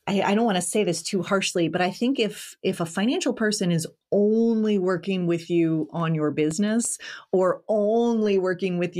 I, I, don't want to say this too harshly, but I think if if a financial person is only working with you on your business or only working with